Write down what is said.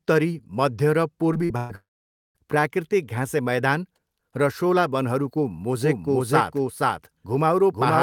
उत्तरी, मध्य र पूर्वी भागहरू प्राकृतिक घाँसे मैदान र शोला वनहरूको मोज़ेकको साथ घुमाउरो पाहाडहरूको